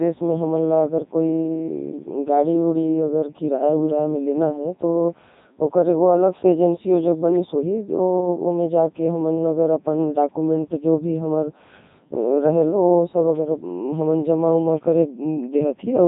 किराया म गाड़ी चाही तो मोके। ओ एजेंसी म जाना पड़ही जहा मोके गाड़ी मिल जाहि। वहा मोके अपन जरूरी दस्तावेज जमा करना पड़ही ओकर। बाद कुछ